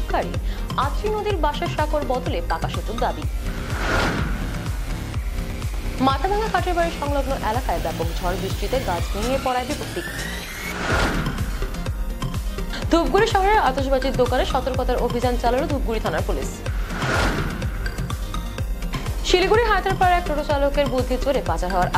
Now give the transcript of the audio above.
আত্রি নদীর বাসার সাঁকর বদলে পাকা সেতুর দাবি মাথাভাঙা কাঠের বাড়ি সংলগ্ন এলাকায় ব্যাপক ঝড় বৃষ্টিতে গাছ ভেঙে পড়ায় বিপত্তি ধূপগুড়ি শহরের আতশবাজির দোকানে সতর্কতার অভিযান চালালো ধূপগুড়ি থানার পুলিশ শিলিগুড়ি হায়দ্রাপাড়া এক টোটো চালকের বুদ্ধি চড়ে পাচার হওয়ার